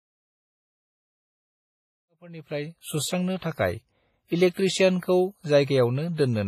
plumber जेंना एबा जिंगाफोरनिफ्राय सुस्रांनो थाखाय इलेक्ट्रिसियानखौ जायगायावनो दोननो